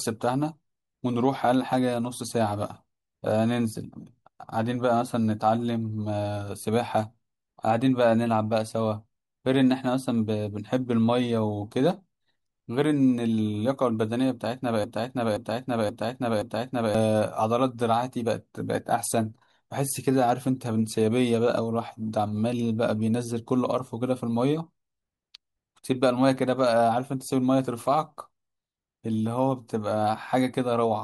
بتاعنا ونروح اقل حاجة نص ساعة بقى آه ننزل قاعدين بقى مثلا نتعلم آه سباحة قاعدين بقى نلعب بقى سوا غير ان احنا مثلا ب- بنحب المية وكده غير ان اللياقة البدنية بتاعتنا بقت آه عضلات دراعاتي بقت بقت احسن بحس كده عارف انت بانسيابية بقى والواحد عمال بقى بينزل كل قرفه كده في المية تسيب بقى المية كده بقى عارف انت تسيب المية ترفعك اللي هو بتبقى حاجة كده روعة